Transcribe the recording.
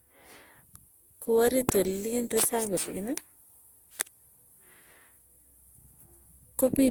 kuu orit olin reserve olini, komii